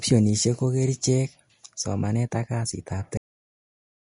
optionisiek ko kerichek, somanet ak kasit ab yengset